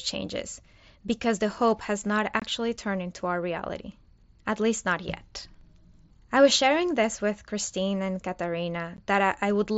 changes, because the hope has not actually turned into our reality. At least not yet. I was sharing this with Christine and Katarina that I, I would